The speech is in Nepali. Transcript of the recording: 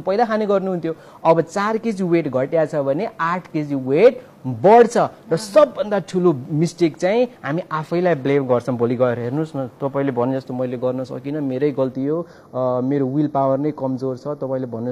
पहिला खाने गर्नुहुन्थ्यो अब चार केजी वेट घटिया छ भने आठ केजी वेट बढ्छ र सबभन्दा ठुलो मिस्टेक चाहिँ हामी आफैलाई ब्लेम गर्छौँ भोलि गएर हेर्नुहोस् न तपाईँले भने जस्तो मैले गर्न सकिनँ मेरै गल्ती हो मेरो विल पावर नै कमजोर छ तपाईँले भने